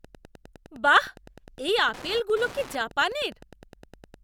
বাহ! এই আপেলগুলো কি জাপানের?